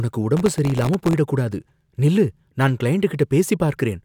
உனக்கு உடம்பு சரியில்லாம போயிடக் கூடாது. நில்லு, நான் கிளையண்ட் கிட்ட பேசிப் பார்க்கிறேன்